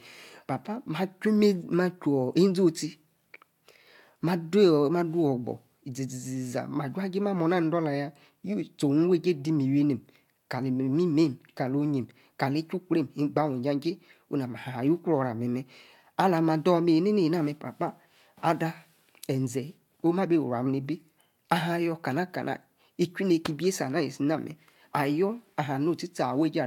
papa ma. chu-eizi. otie. ma dou-wogbor. izi-zi-za. ma ju-jie ma mima-ni-idola. ya. wu-tie. owi-ejie. demiwi enim kali. imimim. kalo-onyim. kali. iki. ukom. igba wu-isa-sie. no-na ma na. ayo-ukio-ora memi alah. dome-enena. mer papa-ada ezee oma-bi ruam. ni-bi. aha. yor kana. kama. ichui neka bie-sa. ana. ali si-na-mer. ayor. aha. no-etie-tie awe-esie